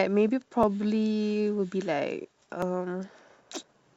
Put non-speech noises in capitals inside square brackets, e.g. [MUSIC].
like maybe probably would be like um [NOISE]